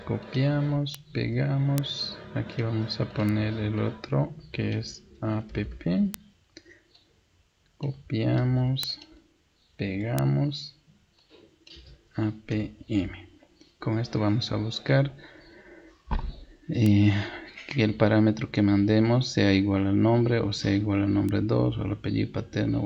copiamos pegamos aquí vamos a poner el otro que es app copiamos pegamos apm con esto vamos a buscar eh, que el parámetro que mandemos sea igual al nombre o sea igual al nombre 2 o el apellido paterno o